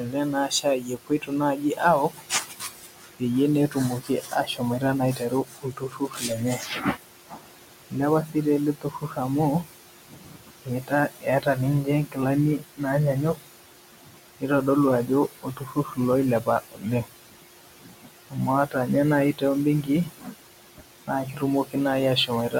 elelek aa shai epuoito awok petum aiteru olturur lenye eilepa sii ele turur amu etaa ninche nkilani nanyanyuk neitodolu Ajo olturur oilepa oleng amu ataa naaji ninye benkii naa ketumoki ahomo